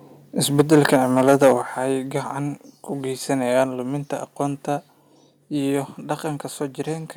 Isbeddelka cimiladu waxay gacan ka geysaneysaa luminta aqoonta iyo dhaqanka soo jireenka